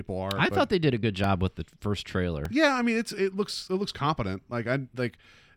people are. I but, thought they did a good job with the first trailer. Yeah, I mean it's it looks it looks competent. Like I like